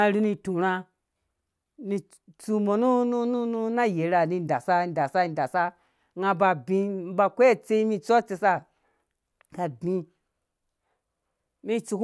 rhun ni turha ni tsu mɔ nu agɛrɛ ha aini dasa nga ba bĩ ba akwai atsei mɛntsu atsesa ka bĩ mɛn tsu ku